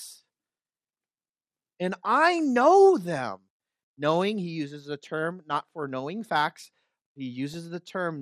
and I know them. Knowing, he uses the term not for knowing facts, he uses the term